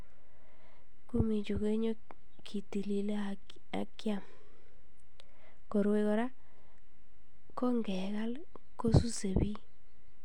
Komii chuu nyokitilile ak kiam koroi Koraa ko ngekal ko suse bik